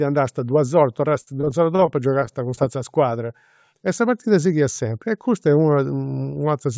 nd'andast duas oras, torrast duas oras dopu e cun s'atera squadra. E sa partida sighiat sempri, e custa e una u'atera